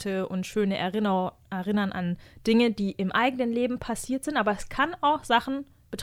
und schöne Erinner Erinnern an Dinge, die im eigenen Leben passiert sind. Aber es kann auch Sachen